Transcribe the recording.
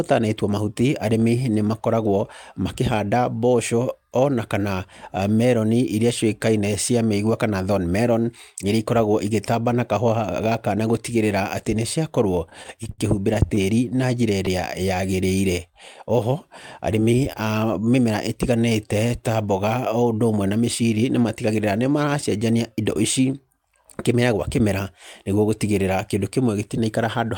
gũtanaitwo mahuti, arĩmi nĩ makoragwo makĩhanda mboco, ona kana meroni iria ciũĩkaine cia mĩigwa, kana thorn melon, iria ikoragwo ĩgĩtamba na kahũwa gakana gũtigĩrĩra atĩ nĩ ciakorwo ikĩhumbĩra tĩri na njĩra ĩrĩa yagĩrĩire, oho, arĩmi a mĩmera ĩtiganĩte, ta mboga, o ũndũ ũmwe na mĩciri nĩ matigagĩrĩra nĩ maracenjania indo ici, kĩmera gwa kĩmera, nĩguo gũtigĩrĩra kĩndũ kĩmwe gĩtinaikara handũ